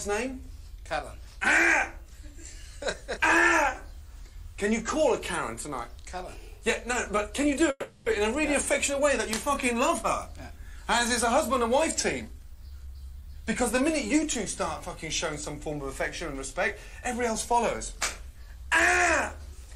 name? Karen. Ah! ah! Can you call her Karen tonight? Karen. Yeah, no, but can you do it in a really yeah. affectionate way that you fucking love her? Yeah. As is a husband and wife team. Because the minute you two start fucking showing some form of affection and respect, everyone else follows. Ah!